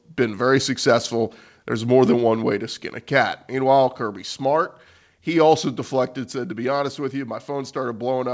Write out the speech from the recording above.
been very successful. There's more than one way to skin a cat. Meanwhile, Kirby Smart, he also deflected, said, To be honest with you, my phone started blowing